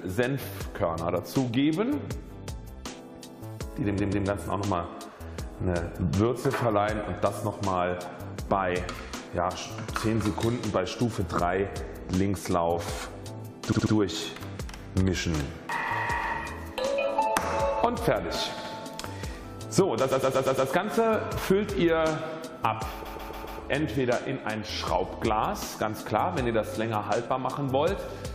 Senfkörner dazugeben, die dem Ganzen auch nochmal eine Würze verleihen und das nochmal bei ja, 10 Sekunden bei Stufe 3 Linkslauf durchmischen. Und fertig. So, das Ganze füllt ihr ab, entweder in ein Schraubglas, ganz klar, wenn ihr das länger haltbar machen wollt,